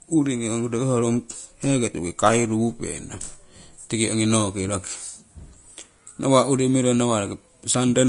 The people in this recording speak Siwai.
urinii rong hung no heeko tuuki kairupenong tiki ongi nooki roki nawah urii miro nawa roki sunday